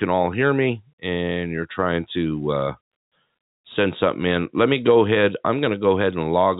can all hear me and you're trying to uh, send something in. Let me go ahead. I'm going to go ahead and log